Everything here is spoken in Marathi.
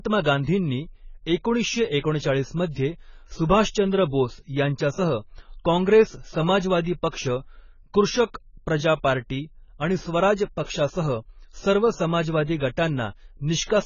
गांधींनी एकोणीसशे एकोणचाळीस मध्ये सुभाषचंद्र बोस यांच्यासह काँग्रेस समाजवादी पक्ष, कृषक प्रजा पार्टी आणि स्वराज पक्षासह सर्व समाजवादी गटांना निष्कासित